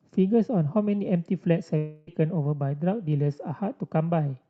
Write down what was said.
figures on how many empty flats have taken over by drug dealers are hard to come by